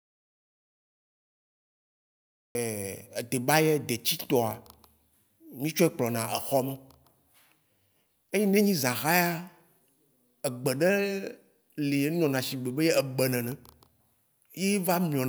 eee debayɛ detsi tɔa, mi tsɔɛ kplɔna exɔ me. Eyi ne nyi zãxa ya, egbe ɖe li, e nɔna shigbe be ebe nenè, yi va miɔna